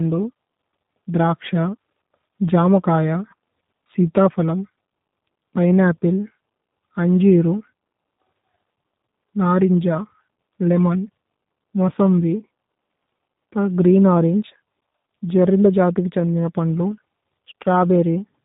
പന്ദു, ദ്രക്ശ, ജമകയ, സിഥ ഫലമ്, പിനേ അപ്പ്ലേ, അന്ജിരു, നരിന്ജ, ലേമോന്। മസമ്ബി, ഗ്രീന് ഓരന്ഗേ, ജേര്രില ജഥിക് ഛന്ദിന പന്ദു, സ്ത്രബേരി,